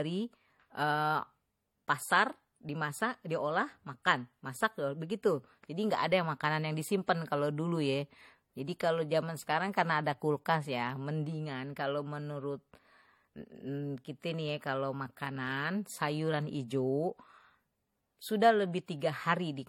dari pasar di masak diolah makan masak begitu jadi enggak ada yang makanan yang disimpan kalau dule ya jadi kalau zaman sekarang karena ada kulkas ya mendingan kalau menurut kite nih kalau makanan sayuran hijau sudah lebih tiga hari di